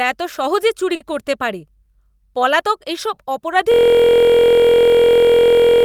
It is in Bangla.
এত সহজে চুরি করতে পারে। পলাতক এসব অপরাধীগুলোকে